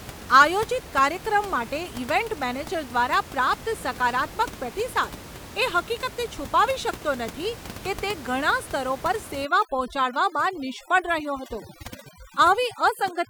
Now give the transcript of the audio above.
આયોજિત કાર્યક્રમ માટે ઇવેન્ટ મેનેજર દ્વારા પ્રાપ્ત સકારાત્મક પ્રતિસાદ એ હકીકતને છુપાવી શકતો નથી કે તે ઘણા સ્તરો પર સેવા પહોંચાડવામાં નિષ્ફળ રહ્યો હતો. આવી અસંગતતા